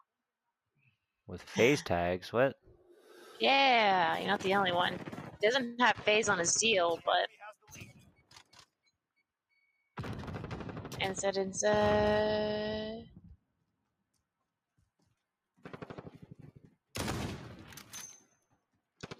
With phase tags, what? Yeah, you're not the only one. Doesn't have phase on his deal, but... Inside, inside...